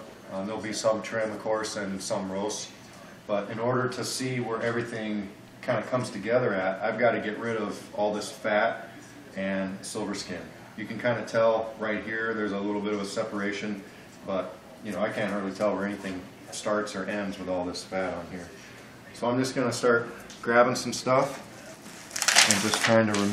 Um, there'll be some trim, of course, and some roast. But in order to see where everything kind of comes together at, I've got to get rid of all this fat and silver skin. You can kind of tell right here, there's a little bit of a separation, but you know, I can't hardly tell where anything starts or ends with all this fat on here. So I'm just going to start grabbing some stuff and just trying to